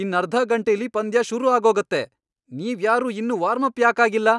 ಇನ್ನರ್ಧ ಗಂಟೆಲಿ ಪಂದ್ಯ ಶುರು ಆಗೋಗತ್ತೆ. ನೀವ್ಯಾರೂ ಇನ್ನೂ ವಾರ್ಮಪ್ ಯಾಕ್ ಆಗಿಲ್ಲ?